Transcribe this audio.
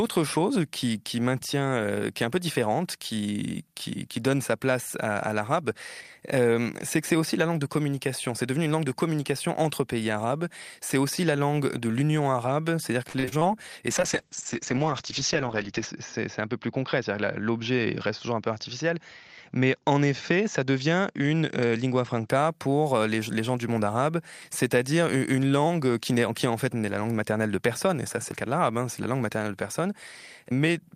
L'autre chose qui, qui maintient, qui est un peu différente, qui, qui, donne sa place à, à l'arabe, c'est que c'est aussi la langue de communication. C'est devenu une langue de communication entre pays arabes. C'est aussi la langue de l'Union arabe, c'est-à-dire que les gens, et ça c'est moins artificiel, en réalité, c'est un peu plus concret, cest l'objet reste toujours un peu artificiel, mais en effet, ça devient une euh, lingua franca pour euh, les, gens du monde arabe, c'est-à-dire une, langue qui, qui en fait n'est la langue maternelle de personne, et ça c'est le cas de l'arabe, hein, c'est la langue maternelle de personne, mais